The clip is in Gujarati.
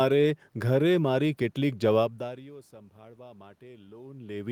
મારે ઘરે મારી કેટલીક જવાબદારીઓ સંભાળવા માટે લોન લેવી